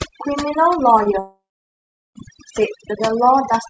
criminal lawyer said that the law does